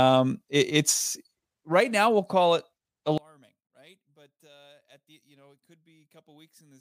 um, it, it's right now we'll call it alarming, right? But uh, at the you know it could be a couple weeks in the